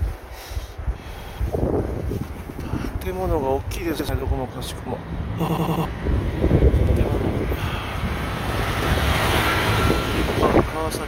建物が大きいですねどこもかしこも川崎